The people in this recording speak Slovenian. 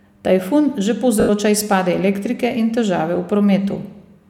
Tajfun že povzroča izpade elektrike in težave v prometu.